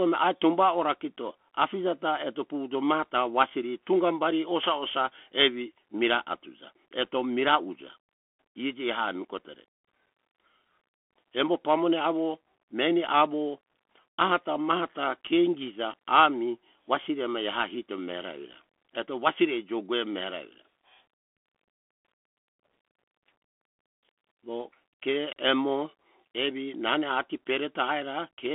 mi atunga ora kito afije ta eto puvuto mahata wasiri tunga bari osa osa evi mira atuza eto mira uja iji ehami kotere embo pamone awo meni awo ahata mahata ke ingiza ami wasiri meha ito mera evira eto wasiri jouga mera evira mo ke emo evi nane ati pereta aira ke